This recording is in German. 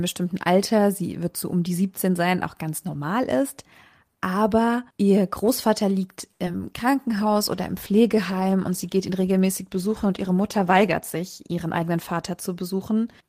bestimmten Alter, sie wird so um die 17 sein, auch ganz normal ist. Aber ihr Großvater liegt im Krankenhaus oder im Pflegeheim und sie geht ihn regelmäßig besuchen und ihre Mutter weigert sich, ihren eigenen Vater zu besuchen.